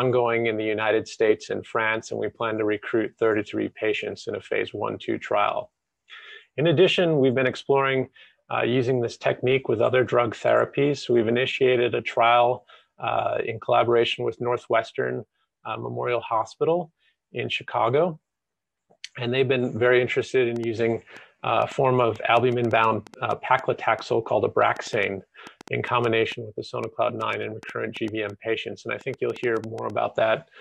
ongoing in the United States and France, and we plan to recruit 33 patients in a phase one two trial. In addition, we've been exploring uh, using this technique with other drug therapies. We've initiated a trial uh, in collaboration with Northwestern uh, Memorial Hospital in Chicago. And they've been very interested in using uh, a form of albumin bound uh, paclitaxel called Abraxane in combination with the SonoCloud 9 in recurrent GBM patients. And I think you'll hear more about that